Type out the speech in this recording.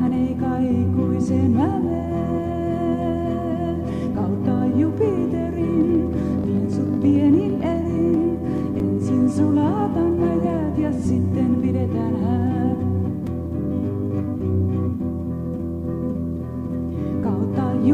ikuisen mäven. Kautta Jupiterin vien sut pienin erin. Ensin sulatan näjät ja sitten pidetään häät. Kautta